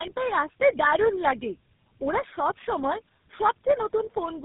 দোকানটায় আসতে দারুণ লাগে। ওরা সবসময় সবচেয়ে নতুন ফোনগুলো